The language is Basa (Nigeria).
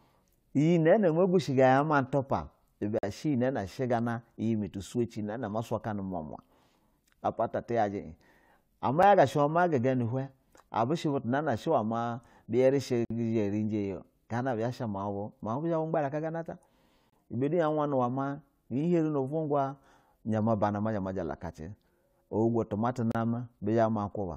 iyɛ na a ma gushɛ go ama tupa ibɛ shɛ ga na iyɛ mɛ utuso ci a ma suka nu mu muma, aba ta atiyaji in yaga shɛ uwɛ ma ma guga nu hinwaɛbishɛ butu na shɛ ma rɛjɛ iyɛ o gana abu zha sham au bu, mau bu du zha ma bu gbara ka ga na ata ibɛ du ya wanɛ iyi harɛ nu uvungwa a hugo tu ma tu namɛ bizha buma kuba.